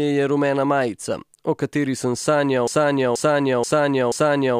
je rumena majica, o kateri sem sanjal